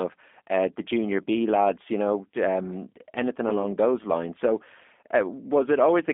of uh, the junior B lads, you know, um, anything mm. along those lines. So, uh, was it always the